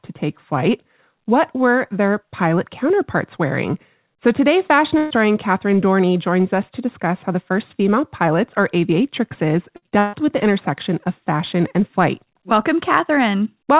to take flight, what were their pilot counterparts wearing? So today, fashion historian Katharine Dorny joins us to discuss how the first female pilots, or aviatrixes, dealt with the intersection of fashion and flight. Welcome, Katharine.